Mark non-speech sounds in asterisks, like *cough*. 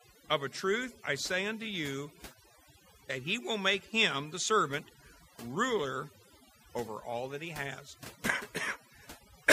Of a truth, I say unto you, that he will make him, the servant, ruler over all that he has. *coughs*